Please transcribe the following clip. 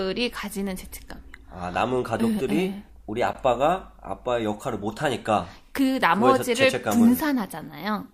가지는 죄책감. 아, 남은 가족들이 네, 네, 우리 아빠가 아빠의 역할을 못하니까 그 나머지를 분산하잖아요.